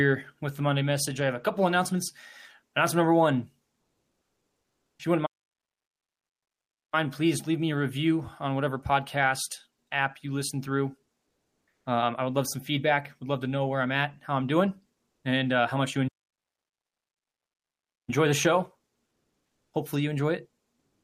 here with the Monday message, I have a couple announcements. Announcement number one if you wouldn't mind, please leave me a review on whatever podcast app you listen through. Um, I would love some feedback, would love to know where I'm at, how I'm doing and uh, how much you enjoy the show. Hopefully, you enjoy it.